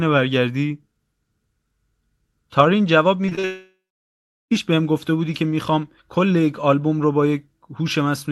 برگردی تارین جواب میده پیش بهم گفته بودی که میخوام کل یک آلبوم رو با یک هوش مصنوعی